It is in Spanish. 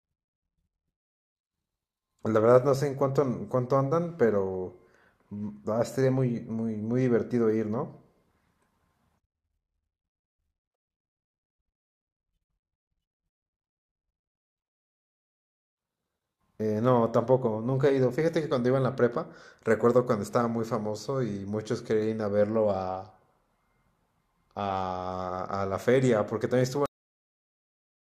La verdad no sé en cuánto, en cuánto andan, pero mm, va a ser muy, muy, muy divertido ir, ¿no? Eh, no, tampoco, nunca he ido. Fíjate que cuando iba en la prepa, recuerdo cuando estaba muy famoso y muchos querían ir a verlo a, a, a la feria, porque también estuvo